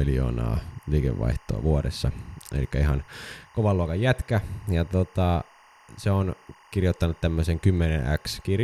miljoonaa liikevaihtoa vuodessa. Eli ihan kovan luokan jätkä. Ja tota, se on kirjoittanut tämmöisen 10x-kirjan,